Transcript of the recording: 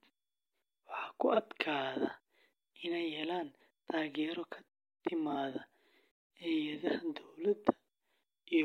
ku adkaata inay helaan taageero ka timaadda hay’adaha dowladda iyo